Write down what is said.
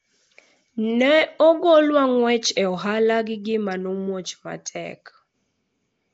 ne ogolwa ng'wech e ohala gi gimane omuoch matek